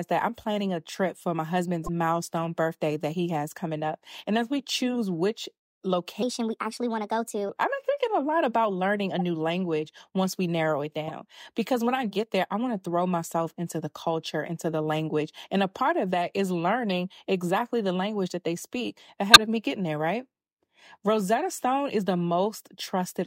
that I'm planning a trip for my husband's milestone birthday that he has coming up. And as we choose which location we actually want to go to, I've get a lot about learning a new language once we narrow it down. Because when I get there, I want to throw myself into the culture, into the language. And a part of that is learning exactly the language that they speak ahead of me getting there, right? Rosetta Stone is the most trusted